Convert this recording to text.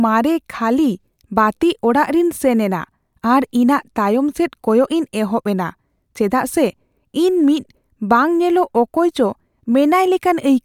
ᱢᱟᱨᱮ ᱠᱷᱟᱹᱞᱤ ᱵᱟᱹᱛᱤ ᱚᱲᱟᱜ ᱨᱮᱧ ᱥᱮᱱ ᱮᱱᱟ, ᱟᱨ ᱤᱧᱟᱹᱜ ᱛᱟᱭᱚᱢ ᱥᱮᱫ ᱠᱚᱭᱚᱜ ᱤᱧ ᱮᱦᱚᱵ ᱮᱱᱟ ᱪᱮᱫᱟᱜ ᱥᱮ ᱤᱧ ᱢᱤᱫ ᱵᱟᱝ ᱧᱮᱞᱚᱜ ᱚᱠᱚᱭ ᱪᱚ ᱢᱮᱱᱟᱭ ᱞᱮᱠᱟᱧ ᱟᱹᱭᱠᱟᱹᱣ